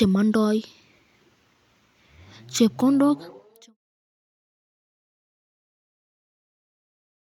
chemondoi , chepkondok chemondoi eng boisyetab mashinit